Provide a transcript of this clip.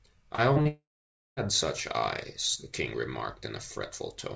‘I only had such eyes,’ the King remarked in a fretful